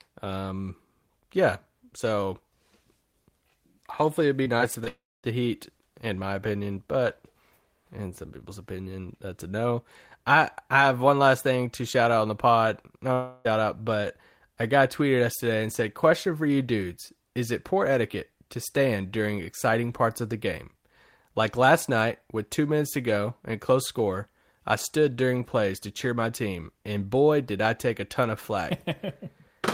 Um, yeah, so hopefully it'd be nice if they the Heat, in my opinion. But in some people's opinion, that's a no. I I have one last thing to shout out on the pod. Not shout out, but a guy tweeted yesterday and said, "Question for you dudes: Is it poor etiquette to stand during exciting parts of the game? Like last night, with two minutes to go and close score, I stood during plays to cheer my team, and boy, did I take a ton of flack."